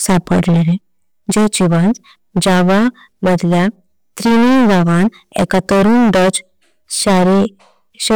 सापडले हे जीवाश्म जावा मधल्या त्रिनिल गावान। एका तरुण डच